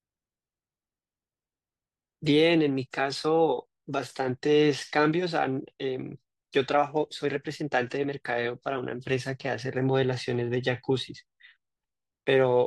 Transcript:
Bien, en mi caso, bastantes cambios han, em, yo trabajo, soy representante de mercadeo para una empresa que hace remodelaciones de jacuzzis. pero